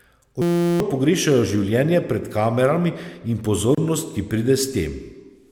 pogrešajo življenje pred kamerami in pozornost, ki pride s tem.